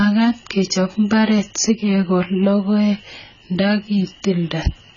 Magat kechop mbaret sikekol logoek ndaki tilda